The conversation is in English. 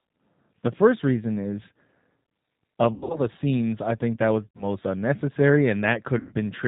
the first reason is of all the scenes, I think that was the most unnecessary, and that could been